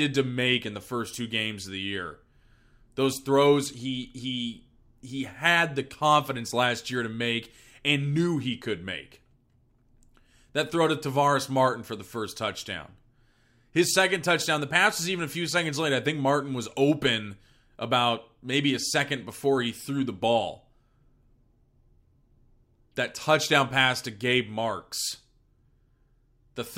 to make in the first two games of the year those throws he he he had the confidence last year to make and knew he could make. That throw to Tavares Martin for the first touchdown. His second touchdown, the pass was even a few seconds late. I think Martin was open about maybe a second before he threw the ball. That touchdown pass to Gabe Marks. The